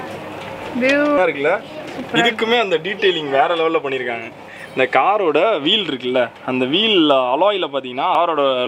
beautiful இருக்குல்ல இதுக்குமே அந்த டீடைலிங் வேற லெவல்ல பண்ணிருக்காங்க இந்த காரோட வீல் இருக்குல்ல அந்த வீல் அலாயில் பார்த்தீங்கன்னா காரோட